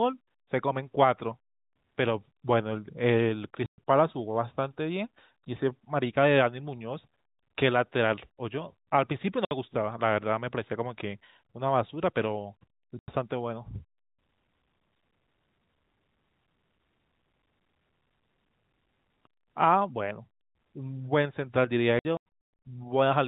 gol, se comen cuatro. Pero bueno, el, el Crystal Palace jugó bastante bien. Y ese marica de Dani Muñoz, que lateral, o yo, al principio no me gustaba, la verdad me parecía como que una basura, pero es bastante bueno. Ah, bueno, un buen central diría yo, buena salida